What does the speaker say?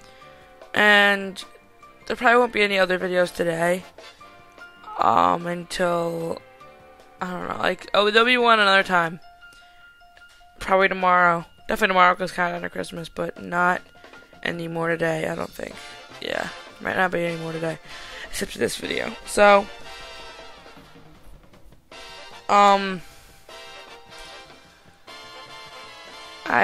And there probably won't be any other videos today. Um, until I don't know. Like, oh, there'll be one another time. Probably tomorrow. Definitely tomorrow because kind of under Christmas, but not any more today, I don't think. Yeah, might not be any more today, except for this video. So, um,